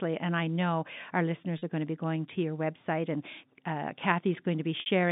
And I know our our listeners are going to be going to your website and uh, Kathy's going to be sharing